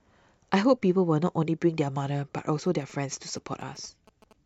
I hope people will not only bring their mother but also their friends to support us